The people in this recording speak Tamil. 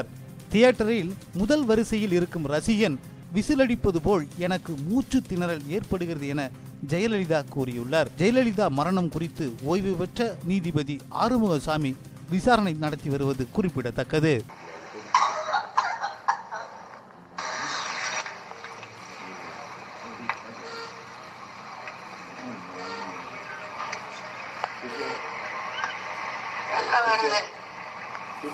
தியேட்டரில் முதல் வரிசையில் இருக்கும் ரசிகன் விசிலடிப்பது போல் எனக்கு மூச்சு திணறல் ஏற்படுகிறது என ஜெயலலிதா கூறியுள்ளார் ஜெயலலிதா மரணம் குறித்து ஓய்வு பெற்ற நீதிபதி ஆறுமுகசாமி விசாரணை நடத்தி வருவது குறிப்பிடத்தக்கது அவர்கள்